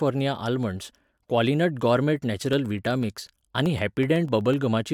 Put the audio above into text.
California almonds, Qualinut gourmet natural vita mix आनी Happydent bubble गमाची